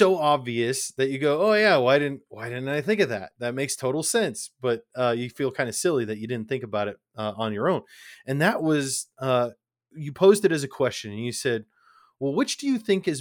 so obvious that you go, oh yeah, why didn't why didn't I think of that? That makes total sense, but uh, you feel kind of silly that you didn't think about it uh, on your own. And that was uh, you posed it as a question, and you said, well, which do you think is